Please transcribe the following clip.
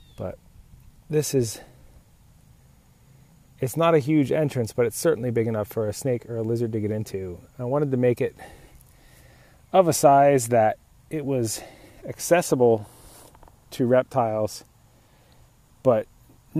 but this is, it's not a huge entrance, but it's certainly big enough for a snake or a lizard to get into. I wanted to make it of a size that it was accessible to reptiles, but